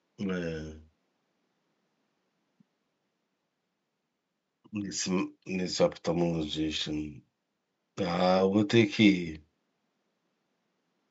é, nesse, nesse oftalmologista. Ah, eu vou ter que ir.